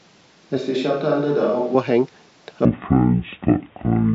as they sheltered under the overhang her friend started crying